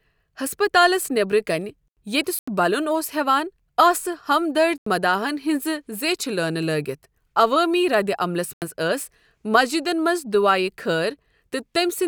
ہَسپَتالس نیٚبرٕ کنہِ ییٚتہِ بَلُن اوس ہٮ۪وان، آسہٕ ہمدَرد مداحن ہٕنٛز زیٖچھہِ لٲنہٕ لٔگِتھ، عوٲمی ردِعملس منٛز ٲسۍ مسجدن منٛز دُعایہِ خٲر تہٕ تٔمۍ سٕنٛدِ